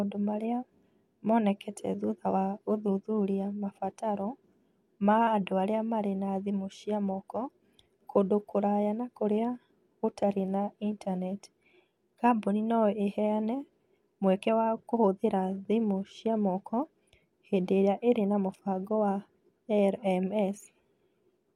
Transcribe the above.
maũndũ marĩa monekete thutha wa gũthuthuria mabataro ma andũ arĩa marĩ na thimũ cia moko kũndũ kũraya na kũrĩa gũtarĩ na intaneti, kambuni no ĩheane mweke wa kũhũthĩra thimũ cia moko hĩndĩ ĩrĩa ĩrĩ na mũbango wa LMS